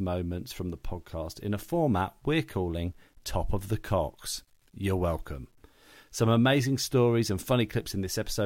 moments from the podcast in a format we're calling Top of the Cocks. You're welcome. Some amazing stories and funny clips in this episode,